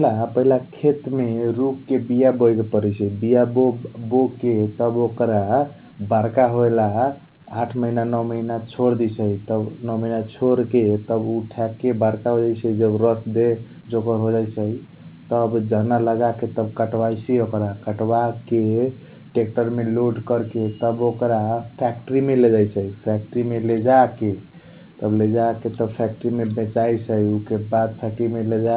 पहिला खेतमे रुखके बिया बाेयके परैसई बीया बाे बोके तब ओकरा बरका होयला आठ महीना नव महीना छोरदैसै। तह नव महीना छोरके तब उ ठेयाके बरका होजैसै जब रस देय जोकर होजाइसै तब जना लगाकें तब कटबाईसइ ओकरा कटबाके टेकटरमे लोड करके तब ओकरा फ्याकट्रीमें लेजाइसै फ्याकट्री मे लेजाके तब लेजाके बेचाइसै। ऊके बाद फ्याकट्रीमें